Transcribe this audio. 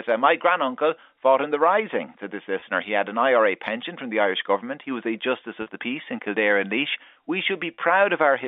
it. Uh, my granduncle fought in the Rising, to this listener. He had an IRA pension from the Irish government. He was a Justice of the Peace in Kildare and Laois. We should be proud of our